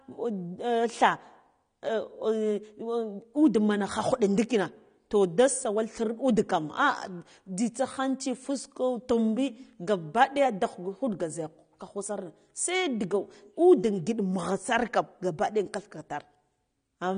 tha ude min khakuɗe ndikina to da siwal thir ude kam ah jzita hanci fusko tumbi gabbi ɗaya da ghu khubga za kakho sire se ndiga ude ngiɗ mugha sar kam gabba ɗaya in kathgatar